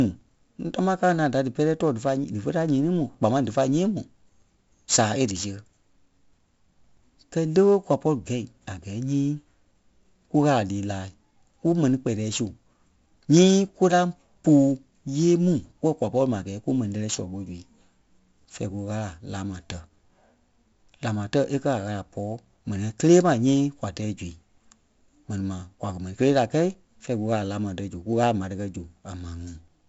mu. Núu támaa káa naa da dí pɛrɛi dífa nyîi- dífe ta nyîi tí mu kpaa máŋ dífa nyîi mu saa e dísíɣe. Kɛɛ lè ɓé kwa pɔri gɛ̀i a gɛɛ nyii kú Ɣâla lîi laa kumɛni kpɛtɛɛ su nyii kôraŋ puu yêei mu kuwɔ̂ kwa pɔri ma a gɛɛ ku mɛni lɛ́lɛ sɔlɔ ɓo zu fɛ̂ɛ ku Ɣâla laa ma tɛ̂. Láa ma tɛ̂ é kɛ́ a Ɣâla pɔ́ɔ mɛnii ŋai kélee ma nyii kwa tɛɛ zu. Mɛni ma kwa kɛ́ mɛni kélee da kɛ̂i fɛ̂ɛ kú Ɣâla laa ma tɛ̂ zu, ku Ɣâla m̀are kɛ́ zu a maa ŋuŋ